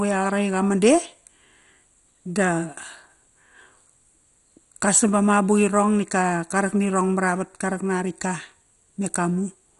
quiaqa qaraqi qamande da qa sam bama buqirong natk qa rak nirong maravat. Ka rak na ritka, me kamu.